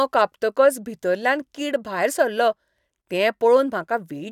कापतकच भितरल्यान कीड भायर सरलो तें पळोवन म्हाका वीट